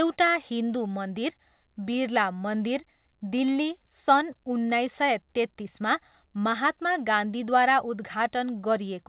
एउटा हिन्दु मन्दिर, बिरला मन्दिर, दिल्ली, सन् उन्नाइस सय तेत्तिसमा महात्मा गान्धीद्वारा उद्घाटन गरिएको